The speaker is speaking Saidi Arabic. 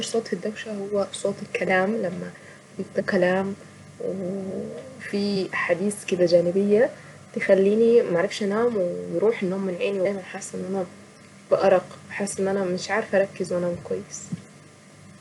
صوت في الدوشة هو صوت الكلام لما يفضل وكلام وفيه احديث كده جانبية تخليني ما عرفش انام واروح النوم من عيني دايما حاسة ان انا بارق وحاسة ان انا مش عارفة اركز وانام كويس.